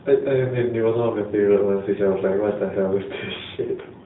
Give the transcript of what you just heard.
I I mean it was one of your favourite ones which I was like what the hell is this shit